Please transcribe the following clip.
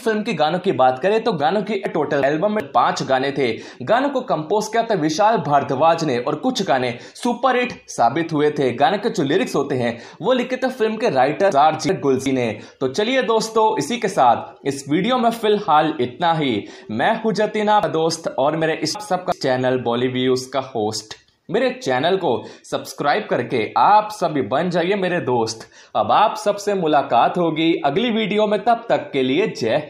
film के गानों की बात करें तो गानों की एल्बम में टोटल पांच गाने थे गानों को कंपोज किया था विशाल भारद्वाज ने और कुछ गाने सुपरहिट साबित प्रभावित हुए थे गाने के जो लिरिक्स होते हैं वो लिखे थे फिल्म के राइटर गुलजार जी ने तो चलिए दोस्तों इसी के साथ इस वीडियो में फिलहाल इतना ही मैं हूँ जतिन आप सबका दोस्त और मेरे इस चैनल बॉलीव्यूज़ का होस्ट मेरे चैनल को सब्सक्राइब करके आप सभी बन जाइए मेरे दोस्त अब आप सबसे मुलाकात होगी अगली वीडियो में तब तक के लिए जय